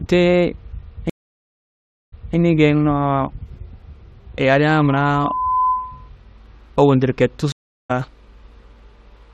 tee ini geyiŋ nûŋoo? Yaliya mura ôwel dir kei tusudigaa